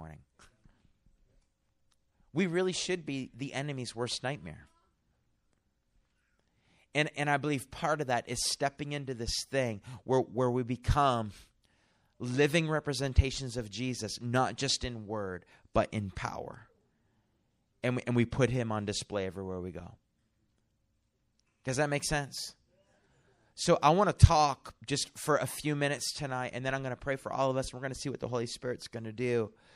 morning. We really should be the enemy's worst nightmare. And, and I believe part of that is stepping into this thing where, where we become living representations of Jesus, not just in word, but in power. And we, and we put him on display everywhere we go. Does that make sense? So I want to talk just for a few minutes tonight, and then I'm going to pray for all of us, and we're going to see what the Holy Spirit's going to do.